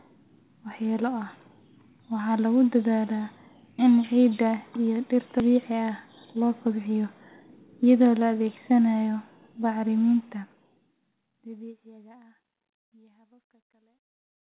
waxyeello leh. Waxaa lagu dadaalaa in ciidda iyo dhirta dabiici ah loo kobciyo iyadoo la adeegsanayo bacriminta dabiiciga ah iyo hababka kale